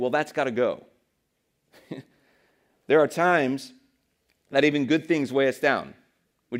Well, that's got to go. there are times that even good things weigh us down. Would